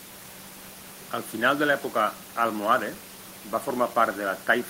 Al final de l'època almohade va formar part de la